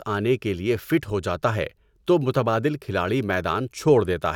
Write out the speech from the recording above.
آنے کے لیے فٹ ہو جاتا ہے تو متبادل کھلاڑی میدان چھوڑ دیتا